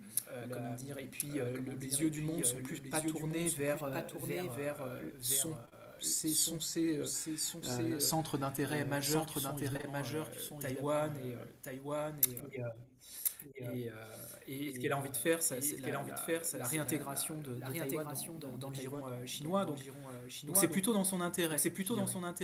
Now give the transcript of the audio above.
la- euh, comment dire et puis euh, le- les yeux du monde sont plus pas tournés vers euh, vers euh, son ces sont ces euh, euh, centres d'intérêt majeurs qui sont évidemment euh, Taïwan et, euh, et, euh, et, euh, et ce qu'elle a envie de faire, ça, c'est la, la- la réintégration de, de Taïwan dans, dans- dans le giron euh, chinois. Donc, donc c'est plutôt dans son intérêt, je dirais,